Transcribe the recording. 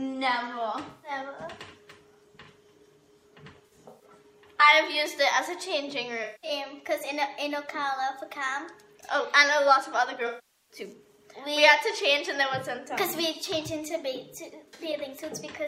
never. Never. I've used it as a changing room. Same, because in a, in Ocala for camp. Oh, I know lots of other girls too. We, we had to change and there wasn't time. Because we changed into ba to bathing suits because